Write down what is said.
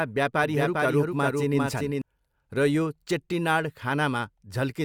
व्यापारीहरूका रूपमा चिनिन्छन् र यो चेट्टिनाड खानामा झल्किन्छ।